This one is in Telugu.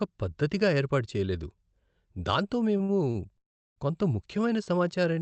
పద్ధతిగా ఏర్పాటు చెయ్యలేదు, దాంతో మేము కొంత ముఖ్యమైన సమాచారాన్ని